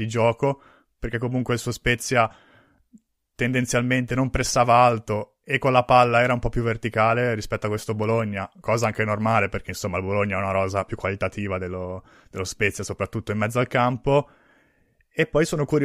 di gioco, perché comunque il suo Spezia tendenzialmente non pressava alto e con la palla era un po' più verticale rispetto a questo Bologna, cosa anche normale perché insomma il Bologna è una rosa più qualitativa dello, dello Spezia, soprattutto in mezzo al campo. E poi sono curioso